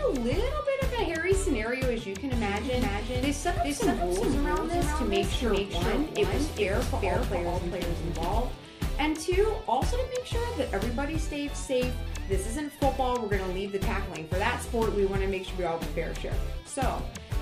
a little bit of a hairy scenario as you can imagine. They set up some rules around this to make sure one, it was fair for all players and teams involved, and two, also to make sure that everybody stays safe. This isn't football. We're going to leave the tackling for that sport. We want to make sure we all get fair share. So